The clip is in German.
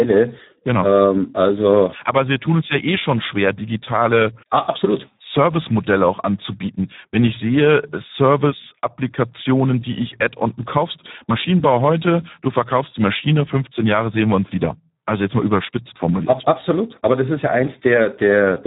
Quelle. Genau. Ähm, also. Aber wir tun uns ja eh schon schwer, digitale ah, absolut. Service-Modelle auch anzubieten. Wenn ich sehe, Service-Applikationen, die ich add-on, du kaufst Maschinenbau heute, du verkaufst die Maschine, 15 Jahre sehen wir uns wieder. Also jetzt mal überspitzt formuliert. Ab, absolut. Aber das ist ja eins der, der, der